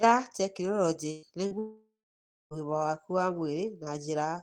Hũthĩra tekinolonjĩ nĩguo ũgima waku wa mwĩrĩ na njĩra